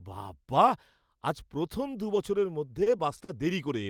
বাব্বা, আজ প্রথম দু বছরের মধ্যে বাসটা দেরি করে